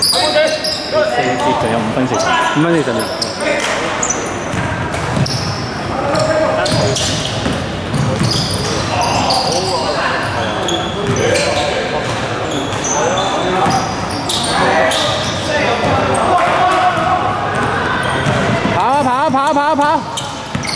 第四節仲有五分鐘，五分鐘就嚟。跑跑跑！